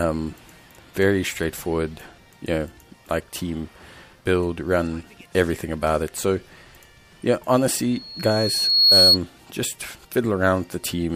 um, very straightforward, you know, like team build, run, everything about it. So yeah, honestly, guys, um, just fiddle around with the team